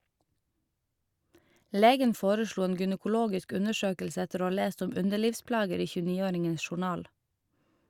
Legen foreslo en gynekologisk undersøkelse etter å ha lest om underlivsplager i 29-åringens journal.